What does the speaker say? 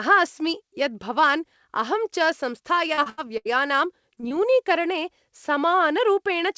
अस्मि यत् भवान्, अहं च संस्थायाः व्ययानां न्यूनीकरणे समानरूपेण